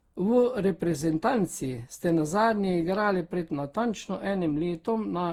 V reprezentanci ste nazadnje igrali pred natančno enim letom na